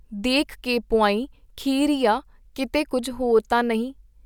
ਦੇਖ ਕੇ ਪੁਆਂਈ ਖੀਰ ਈ ਆ, ਕੀਤੇ ਕੁੱਝ ਹੋਰ ਤਾਂ ਨਹੀਂ?”.